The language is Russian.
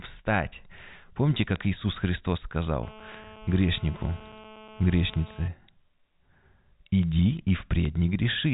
встать. Помните, как Иисус Христос сказал грешнику, грешнице, иди и впредь не греши.